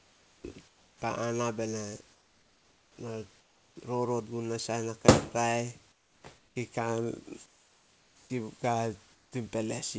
ka ana be na rorot gun na sahanakai raeh kei ka tin peles